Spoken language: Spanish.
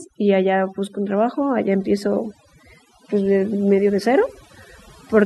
y allá busco un trabajo, allá empiezo pues de- medio de cero,